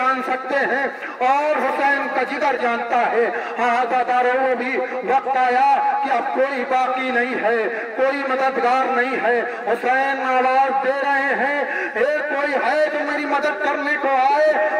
जान सकते हैं और हुसैन का जिगर जानता है हाँ में भी वक्त आया कि अब कोई बाकी नहीं है कोई मददगार नहीं है हुसैन आवाज दे रहे हैं ए कोई है जो मेरी मदद करने को आए